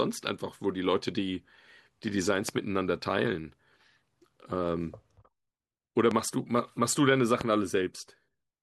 umsonst einfach, wo die Leute die, die Designs miteinander teilen. Ähm, oder machst du, ma, machst du deine Sachen alle selbst?